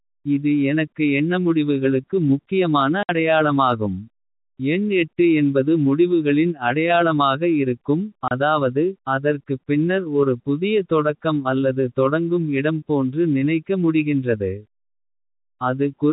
இது எனக்கு எண்ணமுடிவுகளுக்கு முக்கியமான அடையாளமாகும். எண் என்பது முடிவுகளின் அடையாளமாக இருக்கும் அதாவது. அதற்குப் பின்னர் ஒரு புதிய தொடக்கம் அல்லது தொடங்கும். இடம் போன்று நினைக்க முடிகின்றது அது